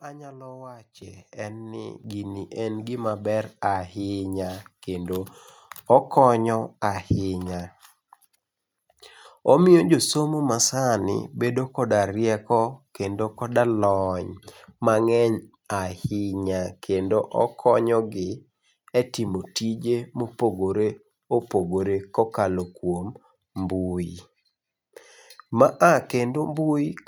anyalo wache en ni gini en gimaber ahinya kendo okonyo ahinya. Omiyo jo somo masani bedo koda rieko kendo koda lony mang'eny ahinya kendo okonyogi etimo tije mopogore opogore kokalo kuom mbui. Ma a kendo mbui